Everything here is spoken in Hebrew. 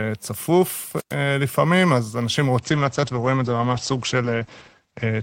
וצפוף לפעמים, אז אנשים רוצים לצאת ורואים את זה ממש סוג של